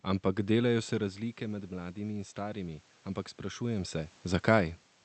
Ampak delajo se razlike med mladimi in starimi, ampak sprašujem se, zakaj?